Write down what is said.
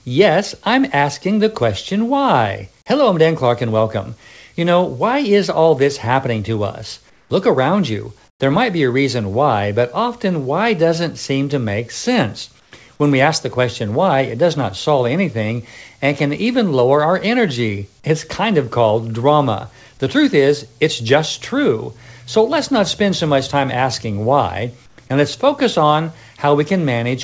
Yes, I'm asking the question why. Hello, I'm Dan Clark and welcome. You know, why is all this happening to us? Look around you. There might be a reason why, but often why doesn't seem to make sense. When we ask the question why, it does not solve anything and can even lower our energy. It's kind of called drama. The truth is, it's just true. So let's not spend so much time asking why, and let's focus on how we can manage